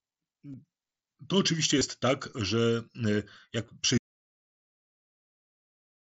To oczywiście jest tak, że e, jak przejrzymy